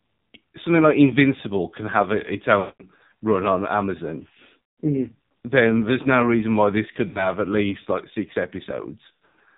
something like Invincible can have its own run on Amazon, mm. then there's no reason why this couldn't have at least like six episodes,